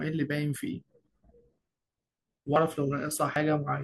ايه اللي باين فيه واعرف لو ناقصها حاجه